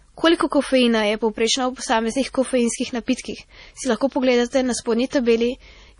Koliko kofeina je povprečno v posameznih kofeinskih napitkih, si lahko pogledate na spodnji tabeli,